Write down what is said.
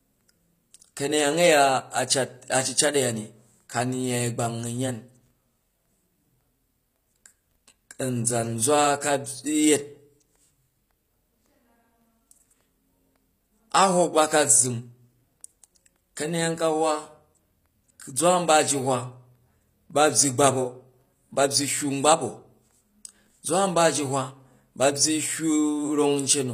ka̱neyang a̱ya ka ryyai a̱gɓang a̱wyan, an zan zwa ka by yet, a hok ba ka zzum, ka̱neyang ka hwa, ba byyi gbap o! Ba bygi gyud ngbab o, zwa nbaji hwa ba byyi hyua rong ncen